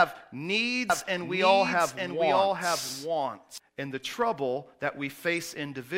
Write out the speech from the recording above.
needs and we all have wants. And the trouble that we face